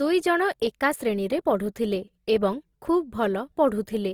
ଦୁଇଜଣ ଏକା ଶ୍ରେଣୀରେ ପଢ଼ୁଥିଲେ, ଏବଂ ଖୁବ୍ ଭଲ ପଢ଼ୁଥିଲେ ।